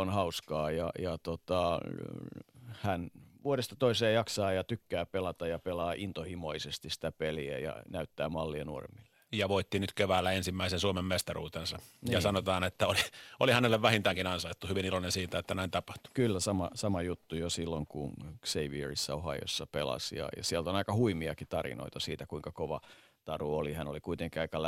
on hauskaa ja, ja tota, hän vuodesta toiseen jaksaa ja tykkää pelata ja pelaa intohimoisesti sitä peliä ja näyttää mallia nuoremmille ja voitti nyt keväällä ensimmäisen Suomen mestaruutensa. Niin. Ja sanotaan, että oli, oli hänelle vähintäänkin ansaittu. Hyvin iloinen siitä, että näin tapahtui. Kyllä, sama, sama juttu jo silloin, kun Xavierissa Ohioissa pelasi. Ja, ja sieltä on aika huimiakin tarinoita siitä, kuinka kova – Taru oli, hän oli kuitenkin aika